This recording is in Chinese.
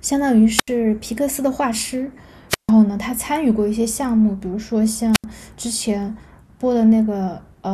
相当于是皮克斯的画师。后呢，他参与过一些项目，比如说像之前播的那个